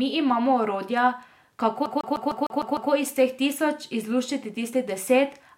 Mi imamo orodja, kako iz teh tisoč izluščiti tistih deset